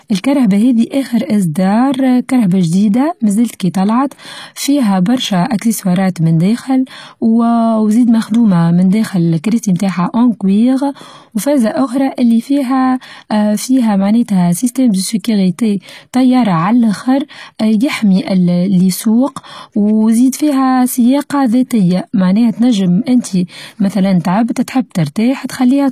الكرهبا هذى آخر إصدار كرهبا چديدة مازيلتكى طلعت فيها برشا أكسيسوارات من داخل وزيد مخدومة من داخل الكريتى بتاعها اونجوغ وفازة أخرى اللي فيها اا فيها معناتها سيستم بشكل ت-طيارة عاللخر يحمى اللي يسوق ويزيد فيها سياقة ذاتية معناها تنجم أنتى مثلا تعبت تحب ترتاح تخليها